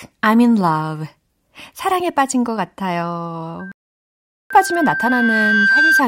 I'm in love. 사랑에 빠진 것 같아요. 빠지면 나타나는 현상이